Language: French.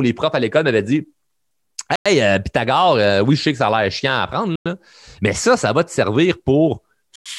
les profs à l'école m'avaient dit Hey, euh, Pythagore, euh, oui, je sais que ça a l'air chiant à apprendre, là, mais ça, ça va te servir pour ça,